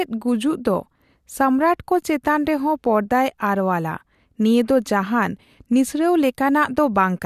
ᱜᱩᱡᱩᱜ ᱫᱚ ᱥᱚᱢᱢᱨᱟᱴᱠᱚ ᱪᱮᱛᱟᱱ ᱨᱮᱦᱚᱸ ᱯᱚᱨᱫᱟᱭ ᱟᱨᱣᱟᱞᱟ; ᱱᱤᱭᱟᱹ ᱫᱚ ᱡᱟᱦᱟᱸᱱ ᱱᱤᱥᱲᱟᱹᱣ ᱞᱮᱠᱟᱱᱟᱜ ᱫᱚ ᱵᱟᱝ